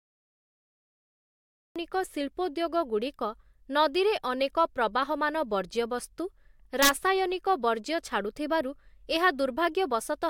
ବିଶେଷତଃ ରାସାୟନିକ ଶିଳ୍ପୋଦ୍ୟୋଗଗୁଡ଼ିକ ନଦୀରେ ଅନେକ ପ୍ରବହମାନ ବର୍ଜ୍ୟବସ୍ତୁ, ରାସାୟନିକ ବର୍ଜ୍ୟ ଛାଡ଼ୁଥିବାରୁ, ଏହା ଦୁର୍ଭାଗ୍ୟବଶତଃ